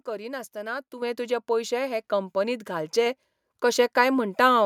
करिनासतना तुवें तुजें पयशे हे कंपनींत घालेच कशे काय म्हणटां हांव!